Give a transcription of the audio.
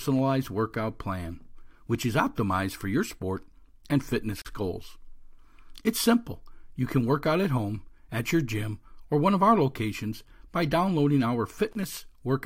personalized workout plan which is optimized for your sport and fitness goals. It's simple. You can work out at home, at your gym, or one of our locations by downloading our fitness